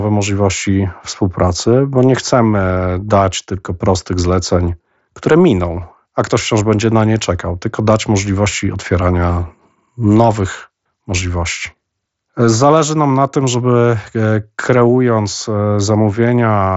nowe możliwości współpracy, bo nie chcemy dać tylko prostych zleceń, które miną, a ktoś wciąż będzie na nie czekał, tylko dać możliwości otwierania nowych możliwości. Zależy nam na tym, żeby e, kreując e, zamówienia,